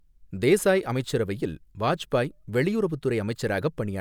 தேசாய் அமைச்சரவையில் வாஜ்பாய் வெளியுறவுத் துறை அமைச்சராகப்